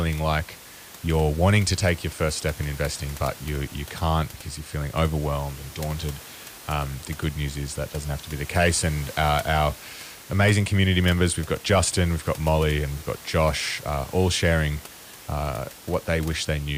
like you're wanting to take your first step in investing, but you you can't because you're feeling overwhelmed and daunted. Um, the good news is that doesn't have to be the case. And uh, our amazing community members, we've got Justin, we've got Molly, and we've got Josh, uh, all sharing uh, what they wish they knew